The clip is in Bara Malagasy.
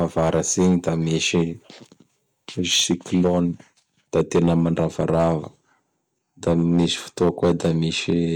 fahavaratsigny da misy siklôny; da tena mandravarava; da gn ny misy fotoa koa da misy